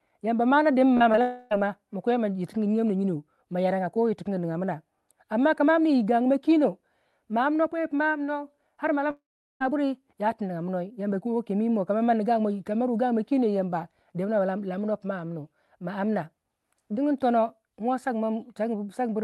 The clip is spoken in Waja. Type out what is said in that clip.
yamba ma na demini ma ma lam ma makwe yir tikangi gyigamina gyinau ma yaragya koh yir tikan gi a nigamina amma kama amni yi gagumau kino ma ammnuwei bweyo pu ma amnu woo ar ma lama buri ma wataburi ya tu nigyamin wei yamba wo kem yi mo kama ru kama manni gagumo kama ru gagumo kino yi yamba lamminuwai pumo amnu amna digin tono yiwo sagir